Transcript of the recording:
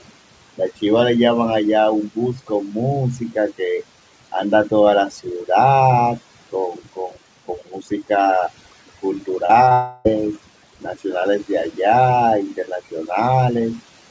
no. La chiva le llaman allá un bus con música que anda toda la ciudad, con, con, con música culturales, nacionales de allá, internacionales,